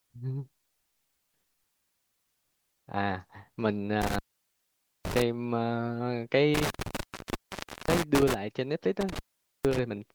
ờ, À, mình à, xem à, cái lại trên Netflix thì mình